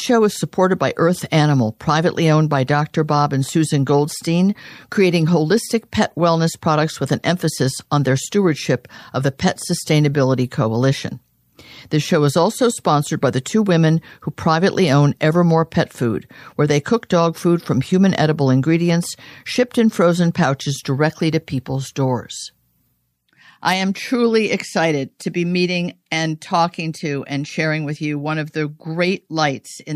show is supported by Earth Animal, privately owned by Dr. Bob and Susan Goldstein, creating holistic pet wellness products with an emphasis on their stewardship of the Pet Sustainability Coalition. This show is also sponsored by the two women who privately own Evermore Pet Food, where they cook dog food from human edible ingredients, shipped in frozen pouches directly to people's doors. I am truly excited to be meeting and talking to and sharing with you one of the great lights in